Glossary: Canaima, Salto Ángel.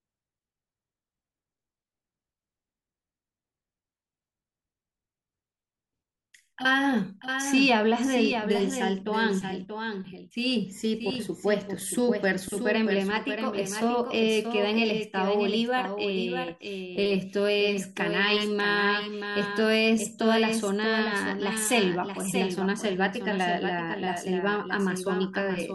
Ah, sí, hablas del, del Salto Ángel. Sí, sí, por supuesto, súper, súper emblemático. Eso eh, queda en el estado Bolívar. eh, esto es Canaima, esto es toda la zona, la selva, pues la zona selvática, la, la- la selva amazónica